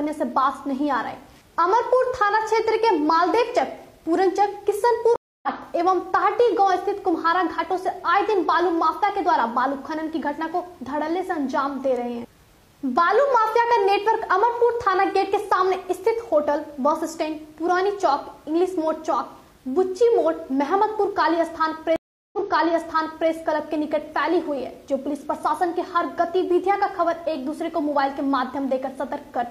करने से बास नहीं आ रहे अमरपुर थाना क्षेत्र के मालदेव चक पूरनचक किशनपुर घाट एवं ताटी गांव स्थित कुम्हारा घाटों से आए दिन बालू माफिया के द्वारा बालू खनन की घटना को धड़ल्ले से अंजाम दे रहे हैं बालू माफिया का नेटवर्क अमरपुर थाना गेट के सामने स्थित होटल बस स्टैंड पुरानी चौक इंग्लिश मोड़ चौक बुच्ची मोड़ मेहमदपुर काली स्थान प्रेस क्लब के निकट फैली हुई है जो पुलिस प्रशासन के हर गतिविधियां का खबर एक दूसरे को मोबाइल के माध्यम देकर सतर्क करते